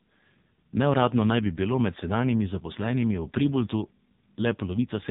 Neuradno naj bi bilo med sedanjimi zaposlenimi v Preboldu le polovica